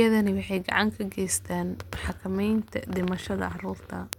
waxay gacan ka geystaan ??xakamaynta dhimashada carruurta.